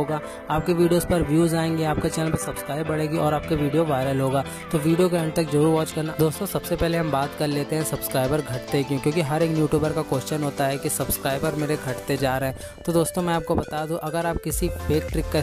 होगा आपके वीडियोज़ पर व्यूज़ आएंगे आपके चैनल पर सब्सक्राइब बढ़ेगी और आपके वीडियो वायरल होगा तो वीडियो के एंड तक जरूर वॉच करना दोस्तों सबसे पहले हम बात कर लेते हैं सब्सक्राइबर घटते क्यों क्योंकि हर एक यूट्यूबर का क्वेश्चन होता है कि सब्सक्राइबर मेरे घटते जा रहे हैं तो दोस्तों मैं आपको बता दूं अगर आप किसी फेक ट्रिक का